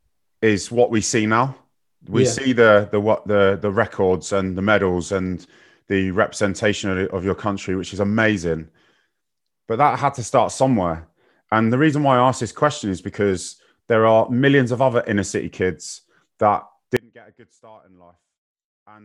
is what we see now. We yeah. see the the what the the records and the medals and the representation of, of your country, which is amazing. But that had to start somewhere. And the reason why I asked this question is because there are millions of other inner city kids that didn't And